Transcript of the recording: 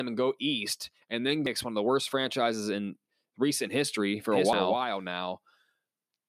and go east and then go Knicks, one of the worst franchises in recent history for a while now.